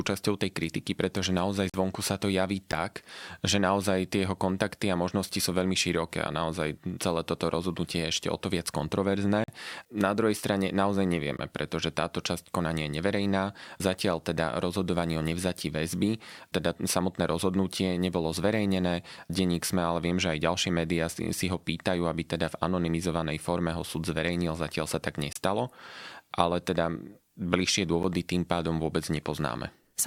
súčasťou tej kritiky, pretože naozaj zvonku sa to javí tak, že naozaj tie jeho kontakty a možnosti sú veľmi široké a naozaj celé toto rozhodnutie je ešte o to viac kontroverzné. Na druhej strane naozaj nevieme, pretože táto časť konania je neverejná. Zatiaľ teda rozhodovanie o nevzatí väzby, teda samotné rozhodnutie nebolo zverejnené. Denník sme, ale viem, že aj ďalšie médiá si ho pýtajú, aby teda v anonymizovanej forme ho súd zverejnil. Zatiaľ sa tak nestalo. Ale teda bližšie dôvody tým pádom vôbec nepoznáme. Sam